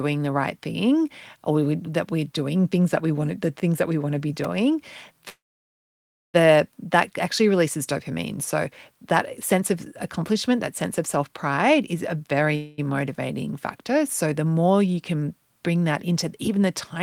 doing the right thing, or we, that we're doing things that we want, the things that we want to be doing, the that actually releases dopamine. So that sense of accomplishment, that sense of self pride, is a very motivating factor. So the more you can bring that into even the